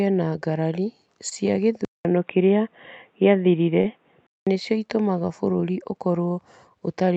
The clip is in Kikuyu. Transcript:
na ngarari cia gĩthurano kĩria gĩathirire na nĩcio itũmaga bũrũri ũkorũo ũtarĩ